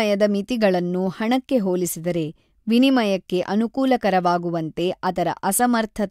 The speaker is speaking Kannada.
ಮಿತಿಗಳನ್ನು ಹಣಕ್ಕೆ ಹೋಲಿಸಿದರೆ ವಿನಿಮಯಕ್ಕೆ ಅನುಕೂಲಕರವಾಗುವಂತೆ ಅದರ ಅಸಮರ್ಥತೆಯ